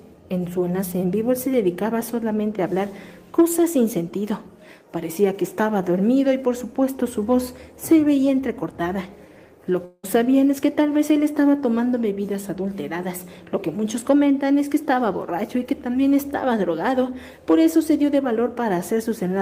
en su enlace en vivo él se dedicaba solamente a hablar cosas sin sentido. Parecía que estaba dormido y por supuesto su voz se veía entrecortada. Lo sabían es que tal vez él estaba tomando bebidas adulteradas. Lo que muchos comentan es que estaba borracho y que también estaba drogado. Por eso se dio de valor para hacer sus